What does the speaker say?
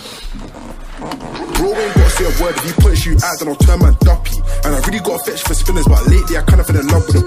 Bro ain't gotta say a word if he punch you out, then I'll turn man duppy. And I really got a fetch for spinners, but lately I kinda fell in love with a